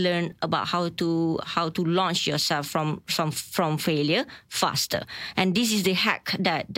learn about how to how to launch yourself from from from failure faster. And this is the hack that